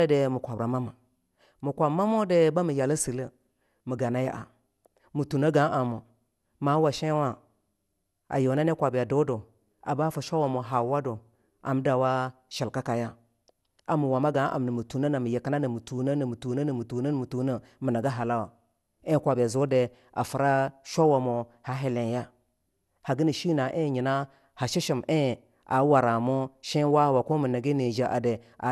da mii kwabra mamma, mii kwab mamma dii ar bami yela silleh mii ganna ya mii tunneh gaamoh ma washenwa a Yunani kwabyo dudi aba fi shwawamu hauwa du ham dawo shilka kaya amii wamma gaah amma ama tunne na ma yikina nama thuhne, nama thuhne. mii niggah halawa eing kwabya zudi a fira shwa wamo har healiya hagina hina eing ha shinsham eing a waramu shenwawa ko mii niggi naa jaedi a